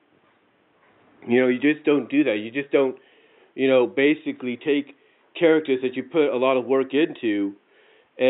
You know, you just don't do that. You just don't, you know, basically take characters that you put a lot of work into